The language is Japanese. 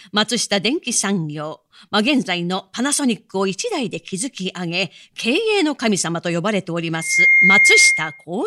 松下電機産業、まあ、現在のパナソニックを一台で築き上げ、経営の神様と呼ばれております松下幸